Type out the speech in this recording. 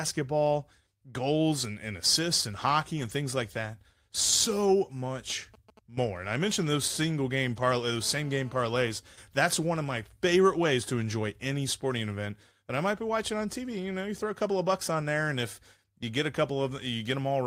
basketball, goals and, and assists and hockey and things like that. So much more. And I mentioned those single game parlay, those same game parlays. That's one of my favorite ways to enjoy any sporting event that I might be watching on TV. You know, you throw a couple of bucks on there, and if you get a couple of you get them all